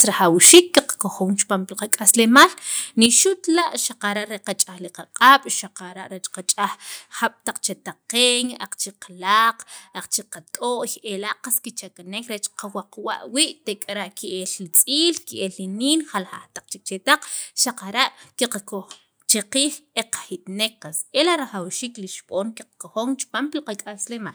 rajawxiik qakojon chipaam qak'aslemaal nixu't la' qach'aj li qaq'ab' xaqara' reech qach'aj jab' taq chetaq qeen aqache' qalaq qat'o'y ela' qas kichakenek reech qawuqwa' wii' tek'ara' ke'l li tz'iil ke'l li nin jaljaq taq nik'yaj chek chetaq xaqara' qakoj cha qiij e kajitinek qas ela' rajawxiik li xib'on qakojon chipaam li k'aslemaal.